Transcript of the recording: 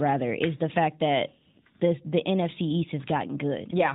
rather, is the fact that this, the NFC East has gotten good. Yeah.